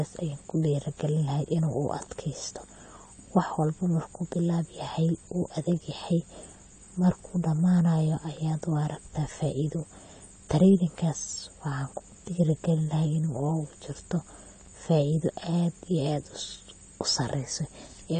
ayan kudhiiri gelin lahaa inu u adjeysto, wax walbo marku bilab yahay wuu adag yahay, markuu dhamanayo ayad u aragta faido, treyninkas waxan kudhiiri gelin lahaa inay ogu jirto faido aad iyo aad usareyso ee